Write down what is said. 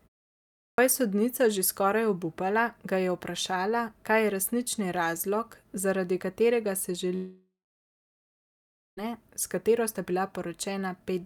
je sodnica že skoraj obupala, ga je vprašala, kaj je resnični razlog, zaradi katerega se želi žene, s katero sta bila poročena